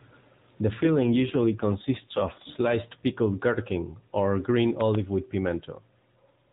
The filling usually consists of sliced pickled gherkin, or green olive with pimento.